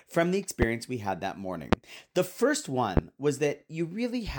from the experience we had that morning. The first one was that you really